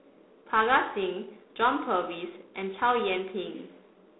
Parga Singh John Purvis and Chow Yian Ping